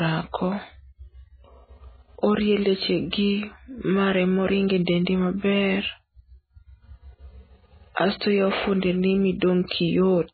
orako. Orie lechegi ma remo ringe dendi maber, asto yao fwondeni midong' kiyot.